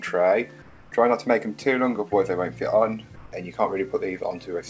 tray. Try not to make them too long otherwise they won't fit on, and you can't really put these onto a